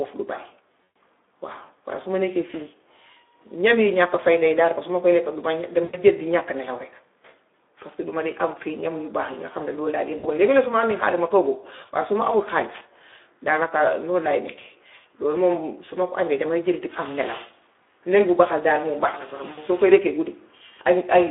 lu bare waaw. Waaye su ma nekkee fii ñam yu ñàkk fayda yi daanaka su ma koy lekk du may damay gën di ñàkk nelaw rekk paska dumaa di a ñam yu baax yi nga xam ne moom laa di bugga. Léegi-lee su ma amee xaalis oggu. Waaye su ma amul xaalis daanaka loolu laay lekk. Loolu moom su ma ko amee damay gen di am nelaw. Nen bu baxal daal moom baax na torob soo koy lekkee guddi ak ay